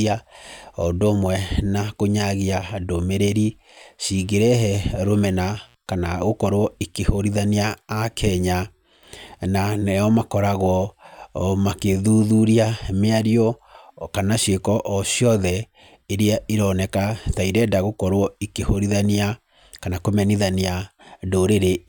o ũndũ ũmwe na kũnyagia ndũmĩrĩri cingĩrehe rũmena, kana gũkorwo cikĩhũrithania akenya, na nĩo makoragwo o makĩthuthuria mĩario kana ciĩko o ciothe iria ironeka ta irenda gũkorwo ikĩhũrithania, kana kũmenithania ndũrĩrĩ